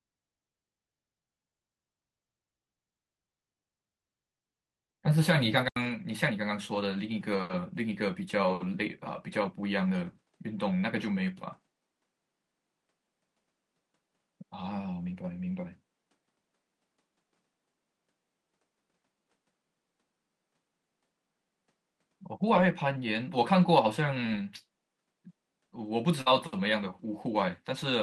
但是像你刚刚，你像你刚刚说的另一个另一个比较类啊、比较不一样的运动，那个就没有吧？啊，明白明白。哦户外会攀岩，我看过，好像我不知道怎么样的户户外，但是啊、